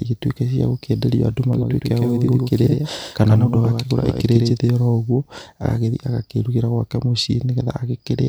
igĩtuĩke cia gũkĩenderio andũ magĩtuĩke a gũgĩthiĩ gũkĩrĩa, kana mũndũ agakĩgũra ĩkĩrĩ njĩthĩ o ro ũguo, agagĩthiĩ agakĩrugĩra gwake mũciĩ nĩ getha agĩkĩrĩe.